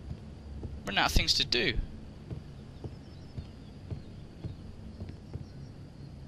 Run out of things to do.